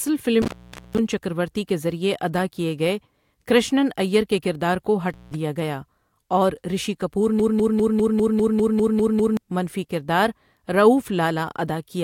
اصل فلم چکرورتی کے ذریعے ادا کیے گئے کرشنن ائیر کے کردار کو دیا گیا اور رشی کپور نے منفی کردار، رؤف لالہ، ادا کیا۔